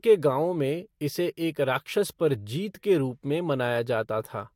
के गाँवों में, इसे एक राक्षस पर जीत के रूप में मनाया जाता था।